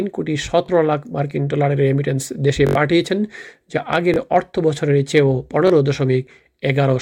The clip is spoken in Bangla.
কোটি সতেরো লাখ মার্কিন ডলারের রেমিটেন্স দেশে পাঠিয়েছেন যা আগের অর্থ বছরের চেয়েও পনেরো দশমিক এগারো